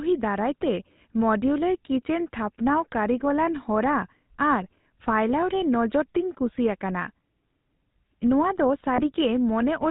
ᱫᱟᱨᱟᱭ ᱛᱮ modular kitchen ᱛᱷᱟᱯᱱᱟᱣᱨᱮ ᱠᱟᱹᱨᱤᱜᱚᱞᱚᱱ ᱦᱚᱨᱟ ᱟᱨ ᱯᱷᱟᱭᱞᱟᱣ ᱨᱮ ᱱᱚᱡᱚᱨ ᱛᱮᱧ ᱠᱩᱥᱤ ᱟᱠᱟᱱᱟ ᱾ ᱱᱚᱶᱟ ᱫᱚ ᱥᱟᱹᱨᱤᱜᱮ ᱢᱚᱱᱮ